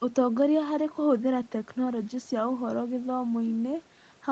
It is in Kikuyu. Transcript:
Ũtongoria harĩ kũhũthĩra tekinoronjĩ cia ũhoro gĩthomo-inĩ